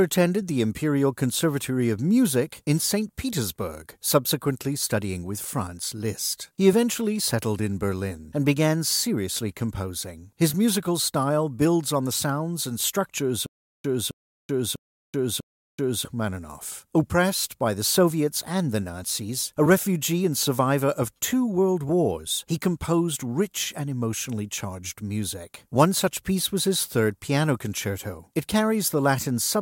attended the Imperial Conservatory of Music in St. Petersburg, subsequently studying with Franz Liszt. He eventually settled in Berlin and began seriously composing. His musical style builds on the sounds and structures Rachmaninoff. Oppressed by by the Soviets and the Nazis, a refugee and survivor of two world wars, he composed rich and emotionally charged music. One such piece was his third piano concerto. It carries the Latin